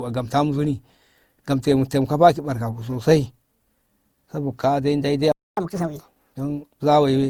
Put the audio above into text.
a gamte mu nzuni gamta mu tamka fa ki ɓarke ku sosai sabo ka'a dai Deyi a muktu sauƙi dan zawayi wai